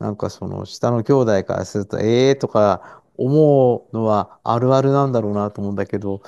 なんかその下の兄弟からすると、ええーとか思うのはあるあるなんだろうなと思うんだけど、